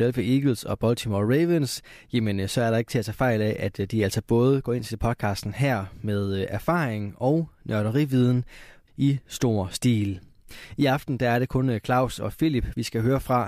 Philadelphia Eagles og Baltimore Ravens, jamen øh, så er der ikke til at tage fejl af, at øh, de altså både går ind til podcasten her med erfaring og nørderividen i stor stil. I aften der er det kun øh, Claus og Philip, vi skal høre fra,